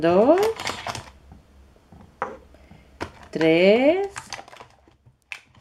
dos, tres,